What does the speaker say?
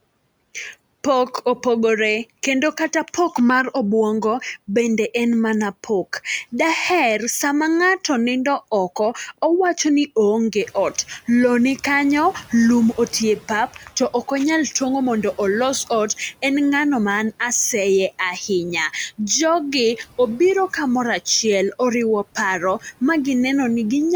Pok opogore, kendo kata pok mar obuongo bende en mana pok. Daher sama ng'ato nindo oko owachoni oonge ot, loo ni kanyo, lum otie pap to okonyal tong'o mondo olos ot, en ng'ano man aseye ahinya. Jogi obiro kamora achiel oriwo paro magineno ni